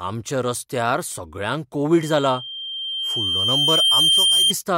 आमच्या रस्त्यार सगळ्यांक कोव्हिड जाला, फुडलो नंबर आमचो काय दिसता.